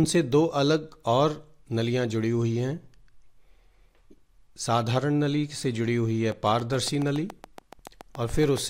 उनसे दो अलग और नलियाँ जुड़ी हुई हैं साधारण नली से जुड़ी हुई है पारदर्शी नली और फिर उससे